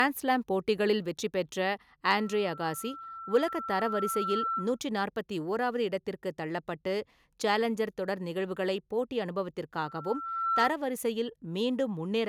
grand slam போட்டிகளில் வெற்றி பெற்ற ஆண்ட்ரே அகாசி, உலக தரவரிசையில் நூற்றி நாற்பத்தி ஓராவது இடத்திற்குத் தள்ளப்பட்டு, சேலஞ்சர் தொடர் நிகழ்வுகளை போட்டி அனுபவத்திற்காகவும், தரவரிசையில் மீண்டும் முன்னேறவும்